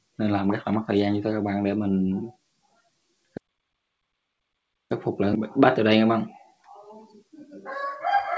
nên làm rất là mất thời gian như thế các bạn để mình khắc phục là bắt ở đây các bạn